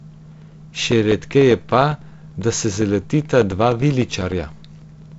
Še redkeje pa, da se zaletita dva viličarja.